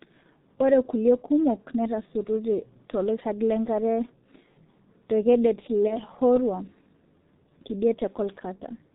Ore kulie kumok netasotote toloirag lengare tokedet le Howrah tidie te Kolkata.